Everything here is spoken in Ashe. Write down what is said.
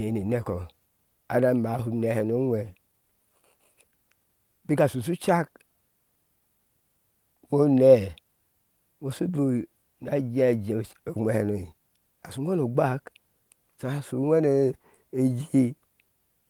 jeya nine kɔɔ aka maa he inɛɛ nu a gwe? Bika shu shu cak u naa ye shika na je ajwi onɛɛ huka ha jee ajee nee hano ashu uŋwena ugbala shaha a shu ugwene ijii?